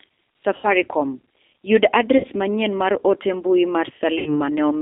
safaricom. Yud adres manyien mar ote mbui mar salim mane